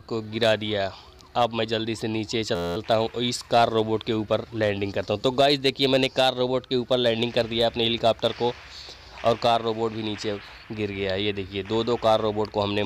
को गिरा दिया अब मैं जल्दी से नीचे चलता हूँ और इस कार रोबोट के ऊपर लैंडिंग करता हूँ तो गाइज़ देखिए मैंने कार रोबोट के ऊपर लैंडिंग कर दिया अपने हेलीकॉप्टर को और कार रोबोट भी नीचे गिर गया ये देखिए दो दो कार रोबोट को हमने